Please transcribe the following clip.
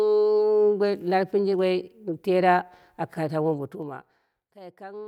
kaikang